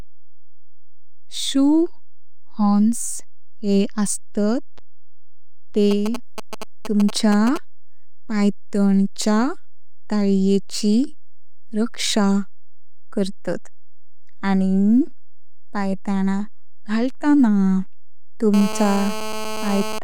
शू horns जे अस्तात ते तुमच्या पायतांच्या ताल्येची रक्षा करतात आणि पायाताना घालताना तुमच्या